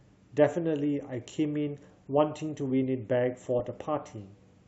definitely I came in wanting to win it back for the party